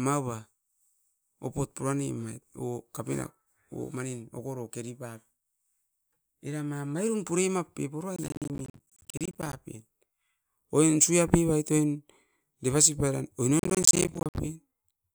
mava opot puranemait or kavenaka or manin okoro keripaiet eram ma mairum puremap pep uruain ainemin keripape oin siapevait oin devasipairan oin oin uruain siepuapen